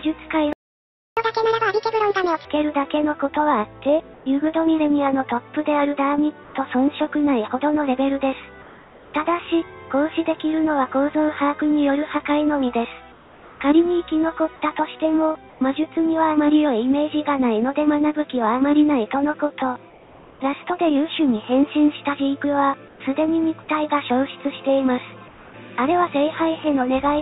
術回路だけならばアビケブロンが目をつけるだけのことはあって、ユグドミレニアのトップであるダーニックと遜色ないほどのレベルです。ただし、行使できるのは構造把握による破壊のみです。仮に生き残ったとしても、魔術にはあまり良いイメージがないので学ぶ気はあまりないとのこと。ラストで優秀に変身したジークは、すでに肉体が消失しています。あれは聖杯への願い